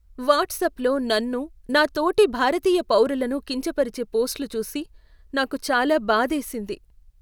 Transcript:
వాట్సాప్లో నన్ను, నా తోటి భారతీయ పౌరులను కించపరిచే పోస్ట్లు చూసి నాకు చాలా బాధేసింది.